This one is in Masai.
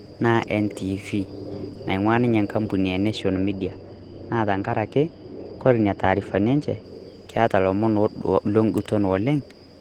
naa NTV naing'ua ninye nkapuuni e nation media, naa tang'araki kore nenia taarifani enchee keeta lomoon lo ng'utoon oleng